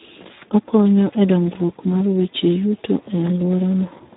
Okonyo e dongruok mar weche yuto e alworano.